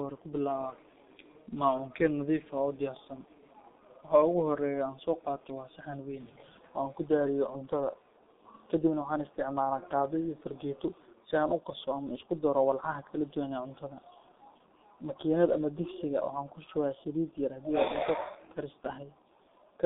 hore ku bilaabaa macunkee nadiif ah oo diyaarsan. Waxa ugu horreeya aan soo qaato waa saxan weyn oo aan ku diyaariyo cuntada, kadibna waxaan isticmaalaa qaaddo iyo fargeeto si aan u qaso ama u isku daro walxaha kala duwan ee cuntada. Makiinad ama digsiga waxaan ku shubaa saliid yar haddii ay cunto karis tahay,